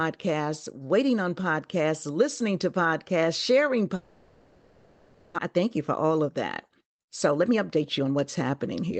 podcast, waiting on podcasts, listening to podcasts, sharing I thank you for all of that. So let me update you on what's happening here.